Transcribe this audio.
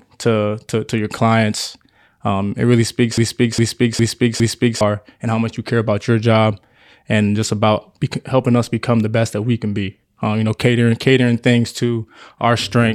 to to to your clients. Um, it really speaks, are and how much you care about your job and just about be- helping us become the best that we can be. Um, you know, catering catering things to our strengths.